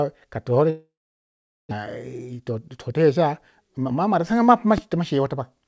ka to rechi, ka to te ye cha, marasanga ma tu ma cewei tibak